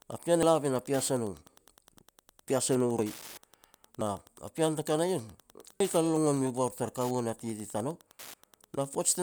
a pean e la be na pias e no roi, na pean teka na ien, mei ta longon miu bor te kaua na titi tanou, na poaj te